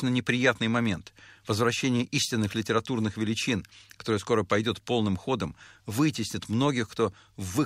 неприятный момент. Возвращение истинных литературных величин, которое скоро пойдет полным ходом, вытеснит многих, кто в